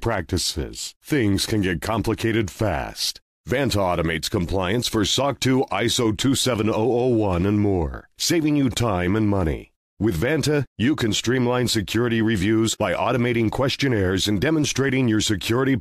practices, things can get complicated fast. Vanta automates compliance for SOC 2, ISO 27001, and more, saving you time and money. With Vanta, you can streamline security reviews by automating questionnaires and demonstrating your security